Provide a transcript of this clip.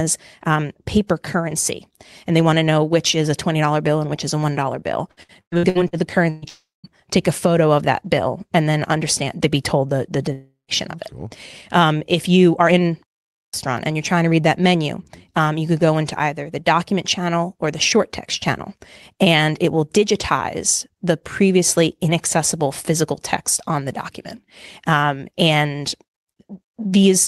um, paper currency and they want to know which is a $20 bill and which is a $1 bill, they would go into the currency take a photo of that bill, and then understand, they'd be told the, the denomination of it. Cool. Um, if you are in restaurant and you're trying to read that menu, um, you could go into either the document channel or the short text channel, and it will digitize the previously inaccessible physical text on the document. Um, and these